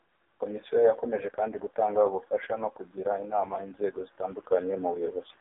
Komisiyo yakomeje kandi gutanga ubufasha no kugira inama inzego zitandukanye mu buyobozi